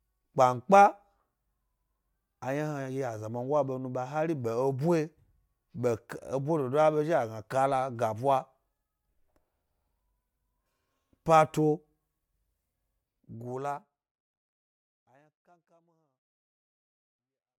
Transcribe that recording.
kpankpa. Ayna hna ya zamango ɓe nu ɓa hari ɓe ebo ebo dodo aɓe zhi gna kala, gaɓwa, pato, gula ayna kankari hna yi